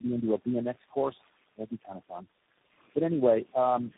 into a BMX course, that'd be kind of fun. But anyway, um,